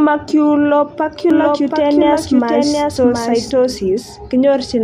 maculopapular cutaneous mastocytosis, kinyorchin